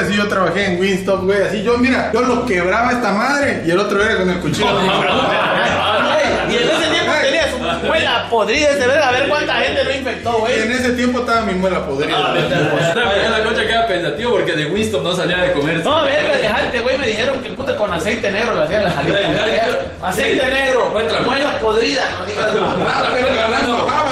Si yo trabajé en Winstop, güey, así yo, mira, yo lo quebraba esta madre y el otro era con el cuchillo. Y en ese Muela podrida este verga, a ver cuánta gente lo infectó, güey. En ese tiempo estaba mi muela podrida. Ah, la concha queda pensativo porque de Winston no salía de comer. No, me dejaste güey. Me dijeron que puta con aceite negro lo hacían las alitas. Aceite negro, muela podrida, no digas. Ah, pero hablando baba,